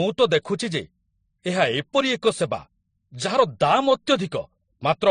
ତ ଦେଖୁଛି ଯେ ଏହା ଏପରି ଏକ ସେବା ଯାହାର ଦାମ୍ ଅତ୍ୟଧିକ ମାତ୍ର